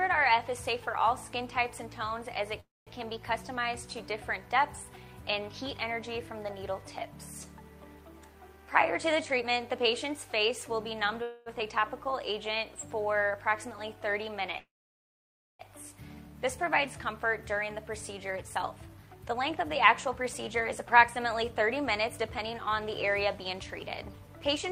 RF is safe for all skin types and tones as it can be customized to different depths and heat energy from the needle tips. Prior to the treatment, the patient's face will be numbed with a topical agent for approximately 30 minutes. This provides comfort during the procedure itself. The length of the actual procedure is approximately 30 minutes depending on the area being treated. Patients